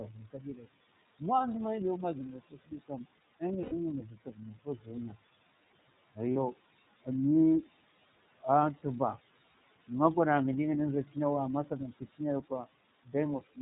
vin kabi dok, man ndo man in lèw maya gid maf sat bi kam, a ngèmè ngèmè za tsavul mafa zai na ayyaw, ani a ntba nga gwada nga ndi ghidè in za chinawa man sa gan ta chinna ɗakwa dai maf